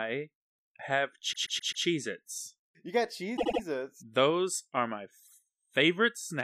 have Cheez-Its. You got Cheez-Its. Those are my favorite snack.